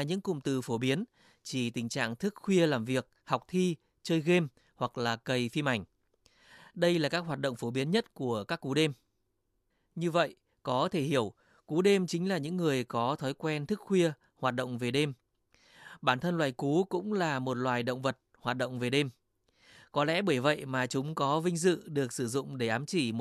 những cụm từ phổ biến, chỉ tình trạng thức khuya làm việc, học thi, chơi game hoặc là cày phim ảnh. Đây là các hoạt động phổ biến nhất của các cú đêm. Như vậy, có thể hiểu, cú đêm chính là những người có thói quen thức khuya, hoạt động về đêm. Bản thân loài cú cũng là một loài động vật hoạt động về đêm. Có lẽ bởi vậy mà chúng có vinh dự được sử dụng để ám chỉ